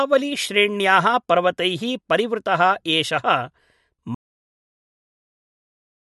अरावली श्रेण्याः पर्वतैः परिवृतः एषः